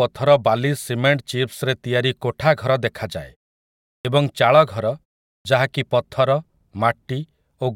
ପଥର ବାଲି cement chips ରେ ତିଆରି କୋଠା ଘର ଦେଖାଯାଏ ଏବଂ ଚାଳଘର ଯାହାକି ପଥର ମାଟି ଓ